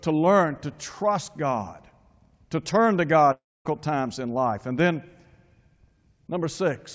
to learn to trust God, to turn to God difficult times in life. And then, number six,